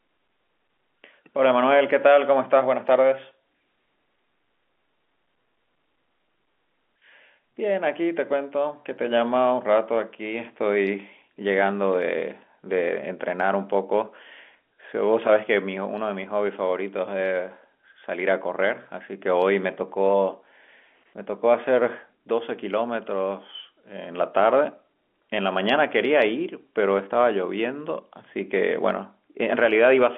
Hola Manuel, ¿qué tal? ¿Cómo estás? Buenas tardes. Bien, aquí te cuento que te llama un rato aquí. Estoy llegando de, de entrenar un poco. Si Vos sabes que mi- uno de mis hobbies favoritos es salir a correr, así que hoy me tocó, me tocó hacer 12 kilómetros en la tarde. En la mañana quería ir, pero estaba lloviendo, así que bueno, en realidad iba a